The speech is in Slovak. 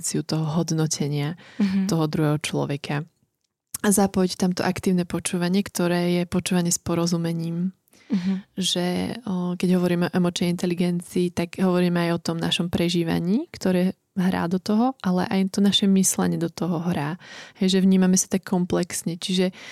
toho hodnotenia mm-hmm. toho druhého človeka. A zapojiť tam to aktívne počúvanie, ktoré je počúvanie s porozumením. Mm-hmm. Že o, e, keď hovoríme o emočnej inteligencii, tak hovoríme aj o tom našom prežívaní, ktoré hrá do toho, ale aj to naše myslenie do toho hrá. Hej, že vnímame sa tak komplexne. Čiže